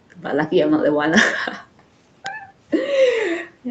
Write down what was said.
but lucky I'm not the one lah